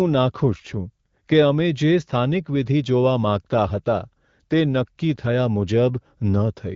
હું નાખુશ છું કે અમે જે સ્થાનિક વિધિ જોવા માંગતા હતા તે નક્કી થયા મુજબ ન થઈ.